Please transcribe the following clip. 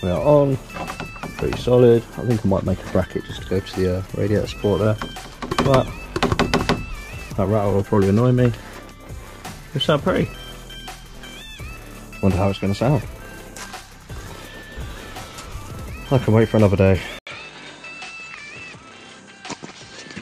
We are on, pretty solid. I think I might make a bracket just to go to the uh, radiator support there. But that rattle will probably annoy me. It's sound pretty. Wonder how it's going to sound. I can wait for another day.